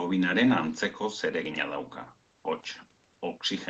hemoglobinaren antzeko zeregina dauka, hots,